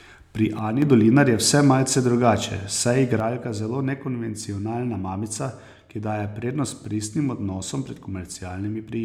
Pri Ani Dolinar je vse malce drugače, saj je igralka zelo nekonvencionalna mamica, ki daje prednost pristnim odnosom pred komercialnimi